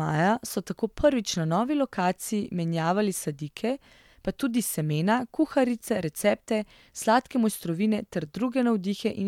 maja so tako prvič na novi lokaciji menjevali sadike, pa tudi semena, kuharice, recepte, sladke mojstrovine ter druge navdihe